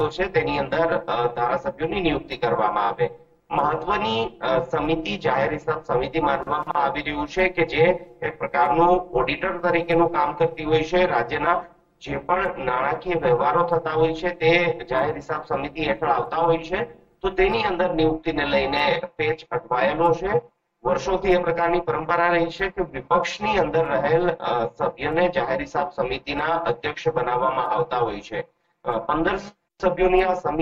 છે તેની અંદર ધારાસભ્યોની નિયુક્તિ કરવામાં આવે મહત્વની સમિતિ જાહેર હિસાબ સમિતિ માનવામાં આવી રહ્યું છે કે જે એક પ્રકારનું ઓડિટર તરીકેનું કામ કરતી હોય છે રાજ્યના જે પણ નાણાકીય વ્યવહારો થતા હોય છે તે જાહેર હિસાબ સમિતિ હેઠળ આવતા હોય છે તો તેની અંદર નિયુક્તિને લઈને પેચ અટવાયેલો છે વર્ષોથી એ પ્રકારની પરંપરા રહી છે કે વિપક્ષની અંદર રહેલ સભ્યને જાહેર હિસાબ સમિતિના અધ્યક્ષ બનાવવામાં આવતા હોય છે પંદર સભ્યોની આ